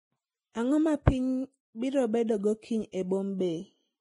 Ang'o ma piny biro bedogo kiny e Bombay